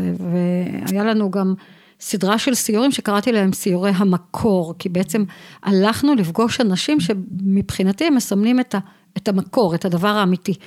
והיה לנו גם... סדרה של סיורים שקראתי להם סיורי המקור, כי בעצם הלכנו לפגוש אנשים שמבחינתי הם מסמנים את, ה, את המקור, את הדבר האמיתי. Okay.